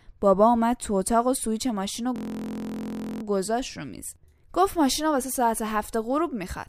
بابا اومد تو اتاق و سویچ ماشین رو گذاشت رو میز گفت ماشین رو واسه ساعت هفت غروب میخواد